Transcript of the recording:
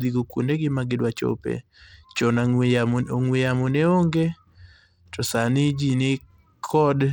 gidhigo kuondegi ma gidwa chope. Chon ang'ue ong'ue yamo ne onge, to sani ji nikod